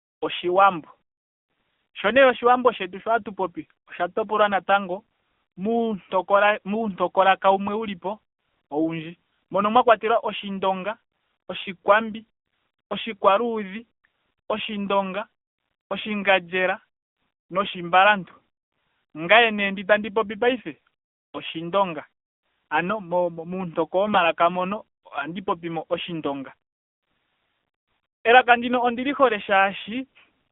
oshiwambo. Sho nee oshiwambo shetu sho hatu popi osha topolwa natango muuntoko laka muuntokolaka wumwe wulipo oundji. mono mwa kwatelwa oshindonga. Okwambi. Oshikwaaluudhi. Oshindonga. Oshingandjera noshimbalantu. Ngame nee ndi tandi popi paife oshindonga. Ano muuntoko womalaka mono ohandi popi mo oshindonga. Elaka ndino ondili hole shaashi